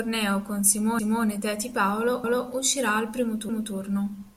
torneo con Simone Teti Paolo uscirà al primo turno.